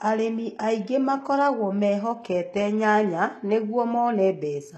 Arĩmi aingĩ makoragwo mehokete nyanya nĩguo mone mbeca.